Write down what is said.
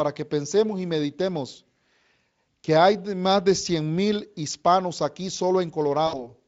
para que pensemos y meditemos que hay más de 100 mil hispanos aquí solo en Colorado,